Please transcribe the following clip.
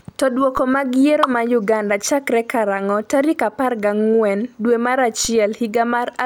to Duoko mag yiero ma Uganda chakre karang'o tarik 14 dwe mar achiel higa mar